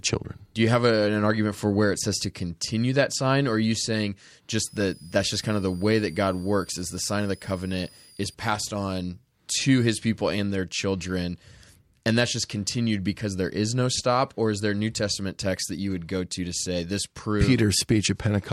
children. Do you have a, an argument for where it says to continue that sign, or are you saying just that that's just kind of the way that God works? Is the sign of the covenant is passed on to His people and their children? and that's just continued because there is no stop or is there new testament text that you would go to to say this proves peter's speech at pentecost